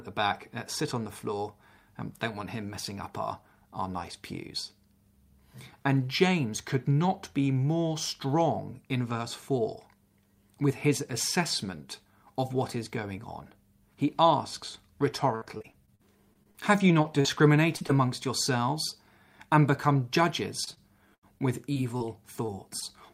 at the back, uh, sit on the floor? Um, don't want him messing up our, our nice pews. And James could not be more strong in verse 4 with his assessment of what is going on he asks rhetorically Have you not discriminated amongst yourselves and become judges with evil thoughts?